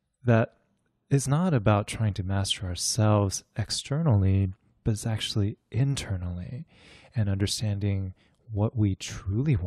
that it's not about trying to master ourselves externally, but it's actually internally and understanding what we truly